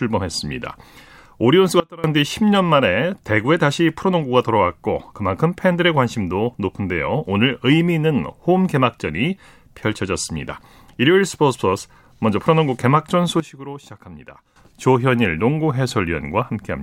출범했습니다. 오리온스가 떠난 뒤 10년 만에 대구에 다시 프로농구가 돌아왔고 그만큼 팬들의 관심도 높은데요. 오늘 의미 있는 홈 개막전이 펼쳐졌습니다. 일요일 스포츠 플러스 먼저 프로농구 개막전 소식으로 시작합니다. 조현일 농구 해설위원과 함께합니다.